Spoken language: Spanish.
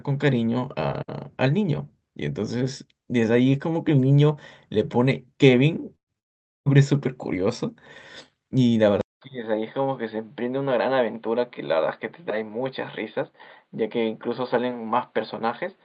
con cariño a- al niño. Y entonces desde ahí es como que el niño le pone Kevin, nombre súper curioso. Y la verdad es que desde ahí es como que se emprende una gran aventura que la verdad es que te trae muchas risas, ya que incluso salen más personajes.